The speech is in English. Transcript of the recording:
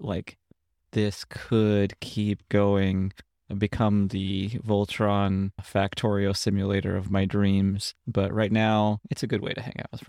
like this could keep going become the Voltron Factorio simulator of my dreams. But right now, it's a good way to hang out with